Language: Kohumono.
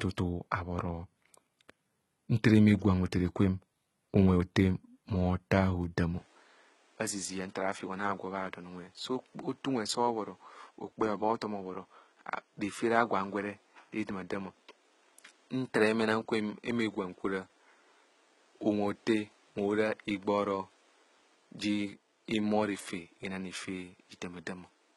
tutu abhiro. Nta era eme egwng hothere kwem, unwe hothee ma othaa hodaam. Azizia nta ara afi gwan agwo bha don unwe, so othee unwe so obhoro, okpe hobo a bothom obhoro, refer agwan gwere redamadam. Nnta era ema kwem eme egwau kwe ora unwe hothe ma ora igboro ja ihumo refer enang refer redamadam